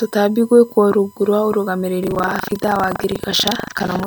tũtambi gwĩkwo rungu rwa ũrũgamĩrĩri wa abithaa wa ngirigasha kana